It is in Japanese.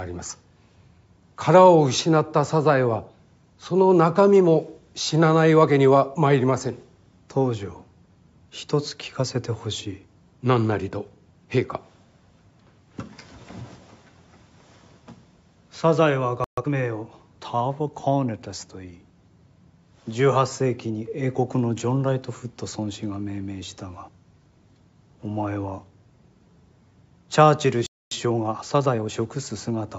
あります殻を失ったサザエはその中身も死なないわけにはまいりません東条一つ聞かせてほしい何なりと陛下サザエは学名をターボ・コーネタスといい18世紀に英国のジョン・ライトフット孫子が命名したがお前はチャーチル首相がサザエを食す姿